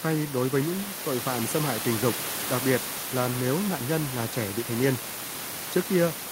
tay đối với những tội phạm xâm hại tình dục, đặc biệt là nếu nạn nhân là trẻ vị thành niên. Trước kia,